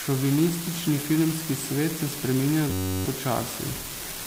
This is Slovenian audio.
Šovinistični filmski svet se spreminja zelo počasi.